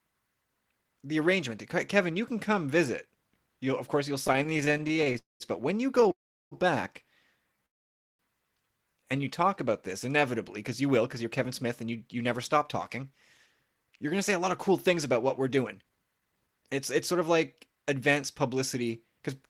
the arrangement, Kevin, you can come visit. You'll of course you'll sign these NDAs, but when you go back and you talk about this inevitably because you will because you're Kevin Smith and you you never stop talking, you're going to say a lot of cool things about what we're doing. It's it's sort of like advanced publicity because